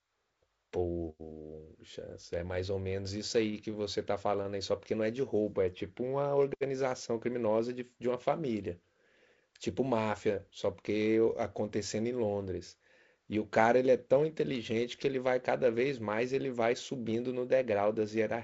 Poxa, é mais ou menos isso aí que você tá falando aí, só porque não é de roubo, é tipo uma organização criminosa de, de uma família. tipo máfia, só porque acontecendo em Londres. E o cara, ele é tão inteligente que ele vai cada vez mais, ele vai subindo no degrau das